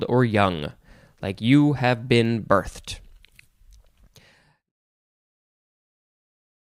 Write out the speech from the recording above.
or young. Like you have been birthed. Now we have the third